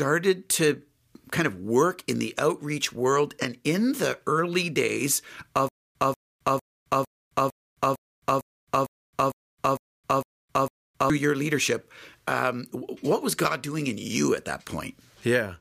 started to kind of work in the outreach world and in the early days of your leadership. Um, what was God doing in you at that point? Yeah.